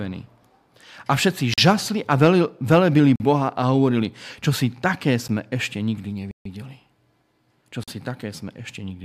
A všetci žasli a velebili Boha a hovorili, čo si také sme ešte nikdy nevideli. Čo si také sme ešte nikdy